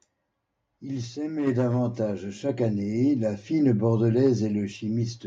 Ils s'aimaient davantage, chaque année, la fine Bordelaise et le chimiste